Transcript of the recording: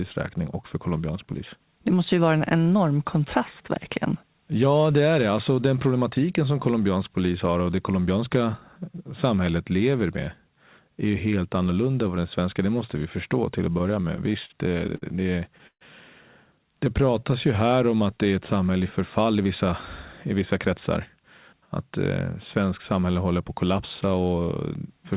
polisräkning och för colombiansk polis. Det måste ju vara en enorm kontrast verkligen. Ja, det är det. Alltså, den problematiken som colombiansk polis har och det colombianska samhället lever med är ju helt annorlunda än den svenska. Det måste vi förstå till att börja med. Visst, det, det, det pratas ju här om att det är ett samhälle i förfall i vissa, i vissa kretsar. Att eh, svensk samhälle håller på att kollapsa och